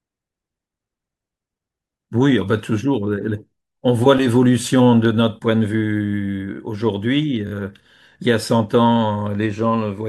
Oui, ah bah toujours. le- On voit l'évolution de notre point de vue aujourd'hui. Euh, il y a 100 ans, les gens